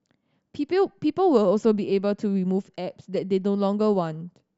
people will also be able to remove apps that they no longer want